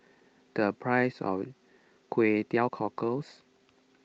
the price of Kway Teow Cockles